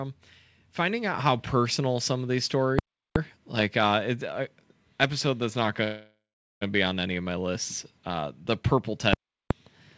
finding out how personal some of these stories were. Like, uh, it, uh, episode that's not going to be on any of my lists, uh, the Purple Testament.